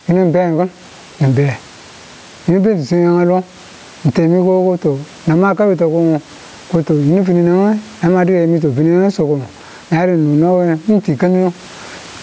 ngu yinu ng beng ki̱n. Ni̱be yinu be ni swe a lo. Temi ko ko tou na ma kabitu ko ho to yinu finenang na madiyire? mi to finangu so ko hong na yadi nani̱n no ti kalninu